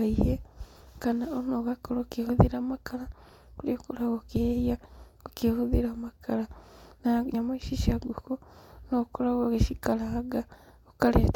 ihĩe, kana ona ũgakorwo ũkĩhũthĩra makara, kũrĩa ũkoragwo ũkĩhĩhia ũkĩhũthĩra makara, na nyama ici cia ngũkũ noũkoragwo ũgĩcikaranga ũkarĩa